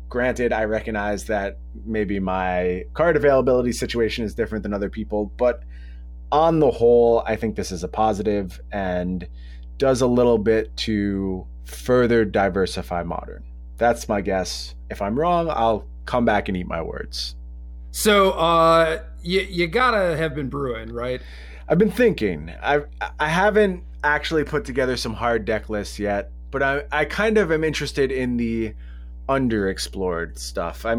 Granted, I recognize that maybe my card availability situation is different than other people, but on the whole, I think this is a positive and does a little bit to further diversify modern. That's my guess. If I'm wrong, I'll come back and eat my words. So uh, you you gotta have been brewing, right? I've been thinking. I I haven't actually put together some hard deck lists yet, but I I kind of am interested in the underexplored stuff. I